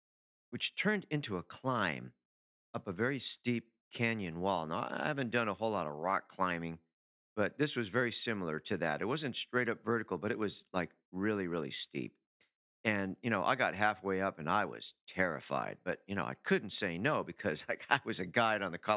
which turned into a climb up a very steep canyon wall. Now, I haven't done a whole lot of rock climbing, but this was very similar to that. It wasn't straight up vertical, but it was like really, really steep. And, you know, I got halfway up and I was terrified, but, you know, I couldn't say no because like, I was a guide on the